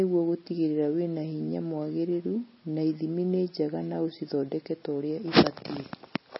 nĩguo gũtigĩrĩra wĩna hinya mwagĩrĩru na ithimi ni njega na ũcithondeke torĩa ibatie